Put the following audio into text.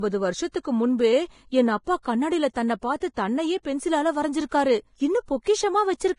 ,அறுபது வருஷத்துக்கு முன்பே என் அப்பா கண்ணாடில தன்னப் பார்த்து தன்னையே பென்சிலால வரைஞ்சிருக்காரு.... இன்னும் பொக்கிஷமா